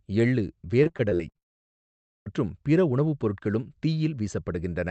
எள்ளு, வேர்க்கடலை, மற்றும் பிற உணவுப் பொருட்களும் தீயில் வீசப்படுகின்றன.